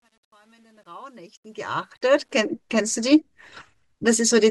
meine Träume in den Rauhnächten geachtet. Ken, kennst du die? Das ist so die